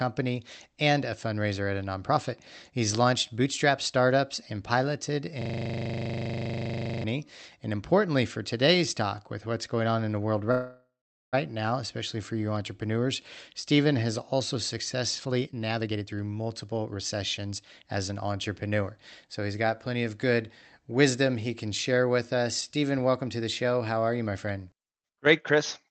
company and a fundraiser at a nonprofit. He's launched bootstrap startups and piloted an company. And importantly, for today's talk, with what's going on in the world right now, especially for you entrepreneurs, Stephen has also successfully navigated through multiple recessions as an entrepreneur. So he's got plenty of good wisdom he can share with us. Stephen, welcome to the show. How are you, my friend? Great, Chris.